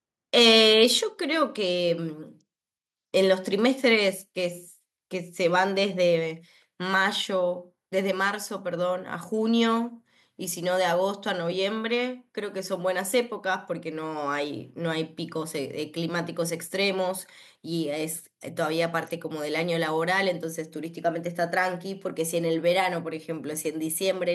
Eh, yo creo que, mm, en los trimestres que, s- que se van desde mayo, desde marzo, perdón, a junio, y si no de agosto a noviembre, creo que son buenas épocas porque no hay, no hay picos eh, eh, climáticos extremos y es eh, todavía parte como del año laboral, entonces turísticamente está tranqui, porque si en el verano, por ejemplo, si en diciembre,